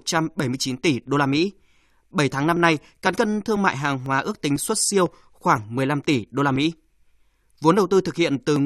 179 tỷ đô la Mỹ. 7 tháng năm nay, cán cân thương mại hàng hóa ước tính xuất siêu khoảng 15 tỷ đô la Mỹ. Vốn đầu tư thực hiện từ